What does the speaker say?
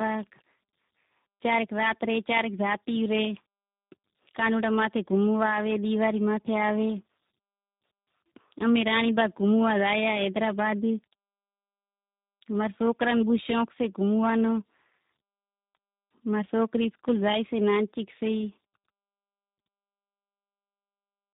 کانہوڑا ماتھے آوے ڈیواڑی ماتھے آوے گھوموا زائے امیں رانڑی باغ گھوموا زایاں حیدرٓباد ماں را سوکراں ناں شوق سے گھوموا نو ماں ری سوکری اسکوہل زائیشے